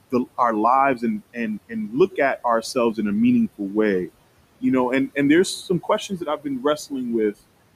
the our lives and and and look at ourselves in a meaningful way you know and and there's some questions that i've been wrestling with